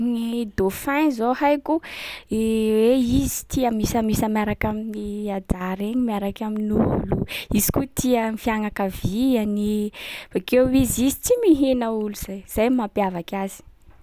gny dauphin zao haiko i hoe izy tia misamisa miaraka amin’ny ajà regny, miaraky amin'olo. Izy koa tia ny fiagnakaviàny. Bakeo izy- izy tsy mihina olo zay. Zay mampiavaky azy.